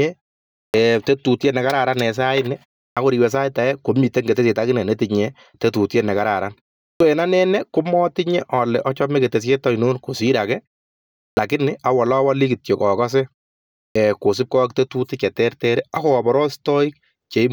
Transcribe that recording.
che Ter Ter ak kabarastoik